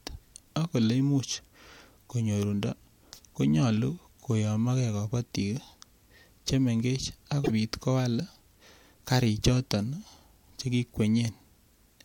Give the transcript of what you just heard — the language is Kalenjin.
ak kole imuch konyorundo konyoluu koyomogee kobotik ii chemengech akopit koal karik choton che kikwenyen